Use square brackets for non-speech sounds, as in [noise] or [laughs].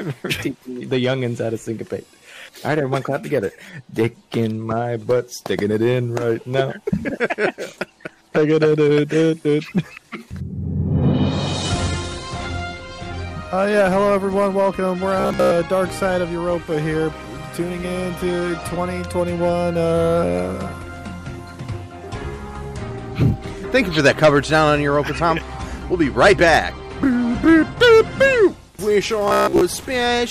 teach the youngins how to syncopate. All right, everyone, clap together. Dick in my butt, sticking it in right now. [laughs] Uh, yeah, hello everyone, welcome. We're on the dark side of Europa here, tuning in to 2021. Uh... [laughs] Thank you for that coverage down on Europa, Tom. [laughs] we'll be right back. Boo, boo, boo, Wish I was